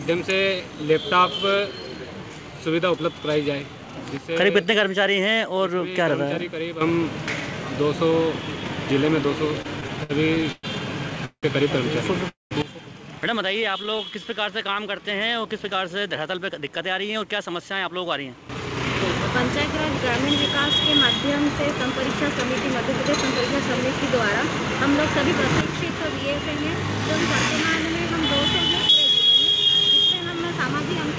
माध्यम से लैपटॉप सुविधा उपलब्ध कराई जाए जिससे करीब कितने कर्मचारी हैं और क्या कर्मचारी करीब हम 200 ज़िले में 200 अभी के करीब कर्मचारी मैडम बताइए आप लोग किस प्रकार से काम करते हैं और किस प्रकार से धरातल पर दिक्कतें आ रही हैं और क्या समस्याएं आप लोगों को आ रही हैं पंचायत राज ग्रामीण विकास के माध्यम से संपरीक्षा समिति मध्य प्रदेश संपरीक्षा समिति द्वारा हम लोग सभी प्रशिक्षित तो लिए हैं जो वर्तमान में